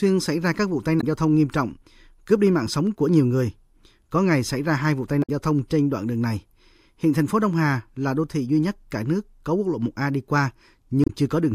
xuyên xảy ra các vụ tai giao thông nghiêm trọng, cướp đi mạng sống của nhiều người. Có ngày xảy ra hai vụ tai giao thông trên đoạn đường này. Hiện thành phố Đông Hà là đô thị duy nhất cả nước có quốc lộ 1A đi qua nhưng chưa có đường